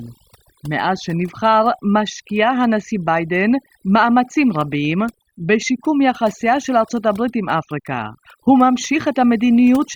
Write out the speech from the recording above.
מאז שנבחר, משקיע הנשיא ביידן מאמצים רבים בשיקום יחסיה של ארצות הברית עם אפריקה. הוא ממשיך את המדיניות